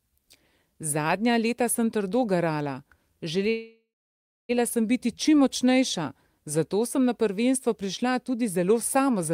Zadnja leta sem trdo garala, želela sem biti čim močnejša, zato sem na prvenstvo prišla tudi zelo